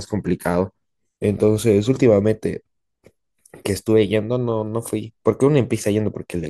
complicado. Entonces, últimamente que estuve yendo, no, no fui, porque uno empieza yendo porque le